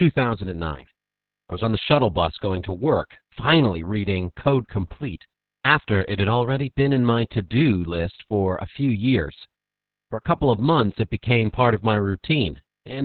2009. I was on the shuttle bus going to work, finally reading Code Complete, after it had already been in my to do list for a few years. For a couple of months, it became part of my routine, and